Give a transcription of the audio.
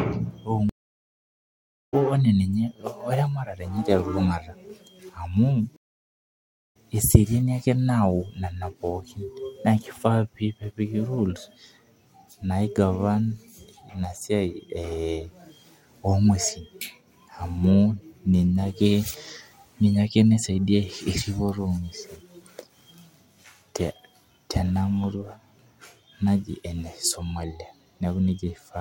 Nena enye orematere neye telulung'ata amu eseriani nayau Nena pookin naa kifaa pee epiki rules naigavan ana siai oo ng'uesi amu ninye ake nisaidia eripoto oo ng'uesi teneamurua naaji ene Somali neeku nejia eifaa pee